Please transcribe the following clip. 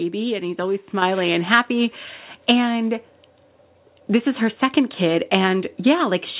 baby, and he's always smiling and happy, and this is her second kid, and yeah, like she